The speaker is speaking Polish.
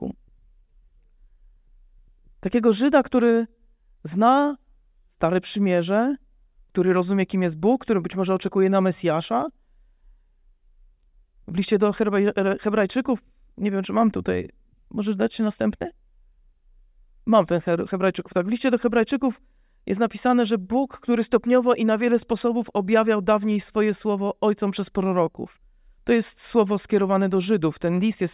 Takiego Żyda, który zna Stare Przymierze, który rozumie, kim jest Bóg, który być może oczekuje na Mesjasza. W liście do Hebrajczyków, nie wiem, czy mam tutaj, możesz dać się następny? Mam ten Hebrajczyków, tak. W liście do Hebrajczyków jest napisane, że Bóg, który stopniowo i na wiele sposobów objawiał dawniej swoje słowo ojcom przez proroków. To jest słowo skierowane do Żydów. Ten list jest